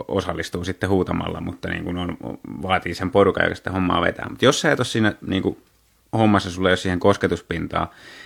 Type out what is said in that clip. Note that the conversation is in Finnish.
osallistuu sitten huutamalla, mutta niin kuin on, vaatii sen porukan, joka sitä hommaa vetää. Mutta jos sä et ole siinä niin kuin hommassa, sulle ei ole siihen kosketuspintaa,